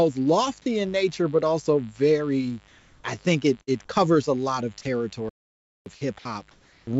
lofty in nature, but also very. I think it it covers a lot of territory of hip hop